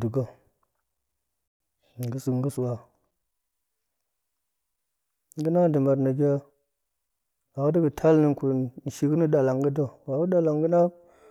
dega̱ ga̱sa̱ ga̱swa ga̱na demat nagya la ga̱ deiga̱ tal ni tong kwalin nshik na̱ dalang ga̱da̱ la ga̱ dalang ga̱na